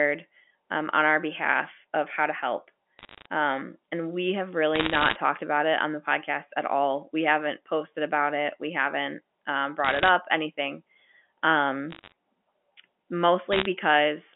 um, on our behalf of how to help. Um, and we have really not talked about it on the podcast at all. We haven't posted about it. We haven't um, brought it up, anything. Um, mostly because